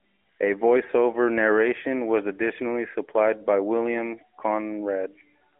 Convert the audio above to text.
A voiceover narration was additionally supplied by William Conrad.